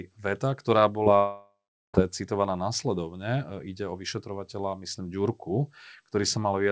veta, ktorá bola citovaná nasledovne. E, ide o vyšetrovateľa, myslím, Ďurku, ktorý sa mal